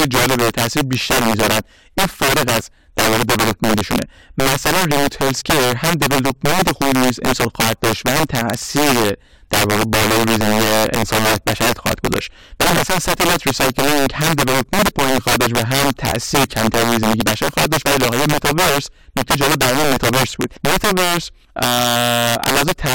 جالبه تاثیر بیشتری میذارن این فارغ از در واقع دیولپمنتشونه مثلا ریموت هلس هم دیولپمنت خوبی امسال خواهد داشت و هم تاثیر در واقع بالای روی زندگی انسان و بشرت خواهد گذاشت ولی مثلا ستلایت ریسایکلینگ هم دیولپمنت پایینی خواهد داشت و هم تاثیر کمتر روی زندگی بشر خواهد داشت ولی یا متاورس نکته جالب برای من متاورس بود متاورس علاوه